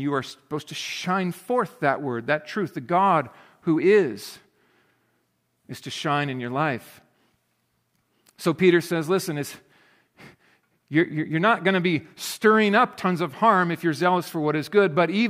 you are supposed to shine forth that Word, that truth. The God who is, is to shine in your life. So Peter says, listen, it's, you're, you're not going to be stirring up tons of harm if you're zealous for what is good, but even